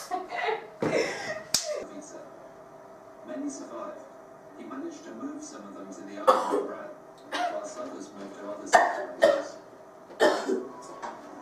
cockroach. Many survive. He managed to move some of them to the whilst others moved to other